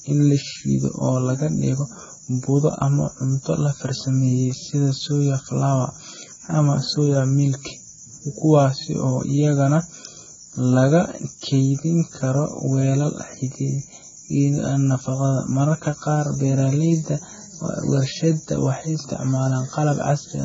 in la shiido oo laga dhigo budo ama cunto la farsameeyey sida soya flour ama soya milk, kuwaas oo iyagana lagu kaydin karo weelal xidhan oo nadaafad leh. Mararka qaar, beeraleyda ama warshadaha waxay isticmaalaan qalab casri